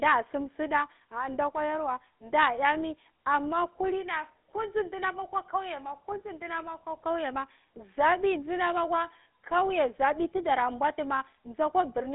nda sum suda aha nda kwai kudzi ndu nomakwa kwalye ma kudzi dunam ahwa kauye ma zabi ndzi nam akwo koye zabi tu dara mbwati ma nza kwa birni